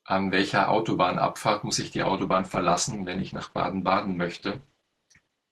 An welcher Autobahnabfahrt muss ich die Autobahn verlassen, wenn ich nach Baden-Baden möchte?